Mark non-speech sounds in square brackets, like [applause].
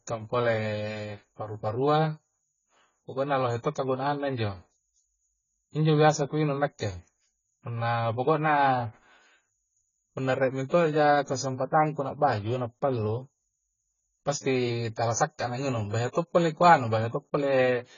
pole paru-parua pokokna lohe to kagun [hesitation] nna injo injo biasa ku nginung nakke puanna pokokna rie minto' ja kasempatangku na baju na pallu pasti tala sekka manginung bahayu to pole ku nganu bahaya to pole